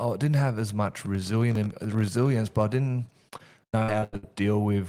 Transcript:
didn't have as much resilience, resilience, but I didn't know how to deal with